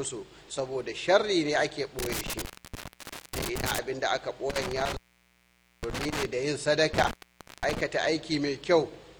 saboda sharri ne ake abin da aka ɓoyen da yin sadaka aikata aiki mai kyau